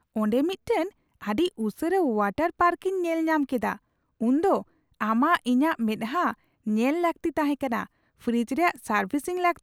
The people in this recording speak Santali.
ᱚᱸᱰᱮ ᱢᱤᱫᱴᱟᱝ ᱟᱹᱰᱤ ᱩᱥᱟᱹᱨᱟ ᱳᱣᱟᱴᱟᱨ ᱯᱟᱨᱠᱤᱧ ᱧᱮᱞᱧᱟᱢ ᱠᱮᱫᱟ ᱩᱱᱫᱚ ᱟᱢᱟᱜ ᱤᱧᱟᱹᱜ ᱢᱮᱫᱦᱟᱸ ᱧᱮᱞ ᱞᱟᱹᱠᱛᱤ ᱛᱟᱦᱮᱸ ᱠᱟᱱᱟ ᱾ ᱯᱷᱨᱤᱡ ᱨᱮᱭᱟᱜ ᱥᱟᱨᱵᱷᱤᱥᱤᱝ ᱞᱟᱹᱠᱛᱤ